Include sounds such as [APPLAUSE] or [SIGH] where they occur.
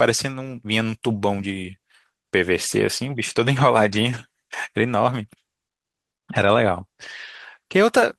parecendo um. Vinha num tubão de PVC, assim, o bicho todo [LAUGHS] enroladinho. Era enorme. Era legal. Que outra.